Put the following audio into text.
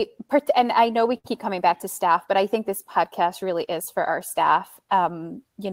and i know we keep coming back to staff but i think this podcast really is for our staff um, you